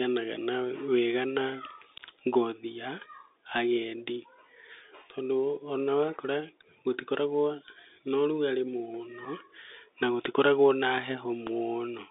wega na ngothi ya agendi. Tondũ ona wakora gũtikoragwo na ũrugarĩ mũno na gũtikoragwo na heho mũno.